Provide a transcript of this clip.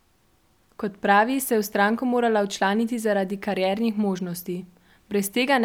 Kot pravi, se je v stranko morala včlaniti zaradi kariernih možnosti: "Brez tega